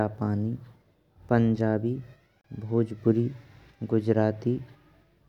जापानी, पंजाबी, भोजपुरी, गुजराती,